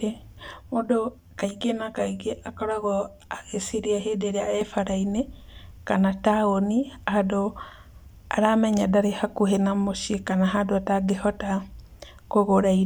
rĩ, mũndũ kaingĩ na kaingĩ akoragwo agĩcirĩa hĩndĩ ĩrĩa e bara-inĩ kana taũni handũ aramenya ndarĩ hakuhĩ na mũciĩ kana handũ atangĩhota kũgũra